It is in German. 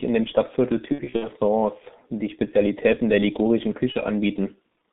in dem Stadtviertel typische Restaurants, die Spezialitäten der ligurischen Küche anbieten.